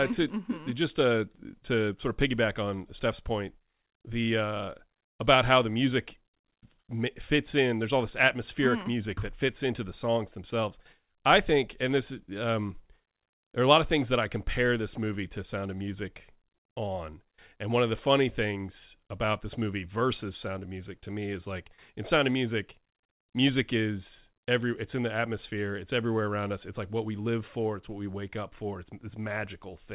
to just uh, to sort of piggyback on Steph's point, the uh, about how the music fits in. There's all this atmospheric mm. music that fits into the songs themselves. I think, and this is um, there are a lot of things that I compare this movie to Sound of Music on. And one of the funny things about this movie versus Sound of Music to me is like in Sound of Music, music is every it's in the atmosphere it's everywhere around us it's like what we live for it's what we wake up for it's this magical